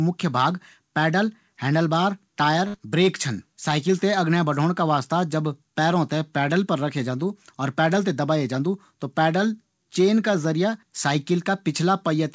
मुख्य भाग pedal, handle bar, tyre, brake छन। साईकिल थें अग्ने बढ़ोण का वास्ता ज़ब पैरों थें पैडल पर रखे जांदू और पैडल थें दबाये जांदू त पैडल चैन का जरिया साईकिल का पिछला पहिया